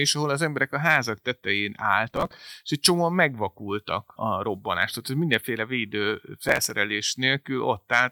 ahol az emberek a házak tetején álltak, és egy csomóan megvakultak a robbanást. Tehát mindenféle védő felszerelés nélkül ott álltak,